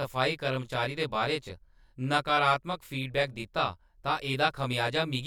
सफाई कर्मचारी दे बारे च नकारात्मक फीडबैक दित्ता तां एह्‌दा खमेआजा मिगी